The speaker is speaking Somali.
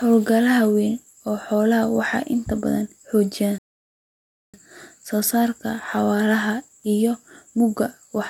Hawlgallada waaweyn ee xoolaha waxay inta badan xoogga saaraan xawaaraha iyo mugga